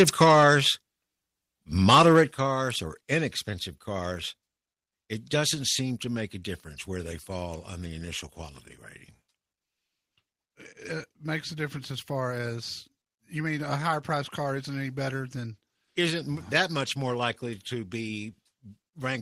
cars, moderate cars, or inexpensive cars, it doesn't seem to make a difference where they fall on the initial quality rating. It makes a difference as far as you mean a higher priced car isn't any better than isn't that much more likely to be ranked